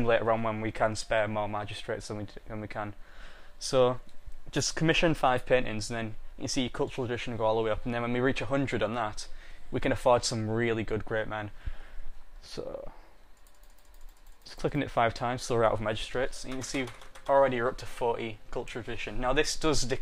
later on when we can spare more magistrates than we than we can. So just commission five paintings and then you see cultural tradition go all the way up, and then when we reach 100 on that, we can afford some really good great men. So, just clicking it five times, so we're out of magistrates, and you can see already you're up to 40 cultural tradition. Now this does